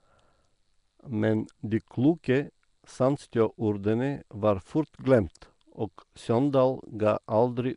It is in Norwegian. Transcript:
Men de kloke Sandstø-ordene var fort glemt, og Sogndal ga aldri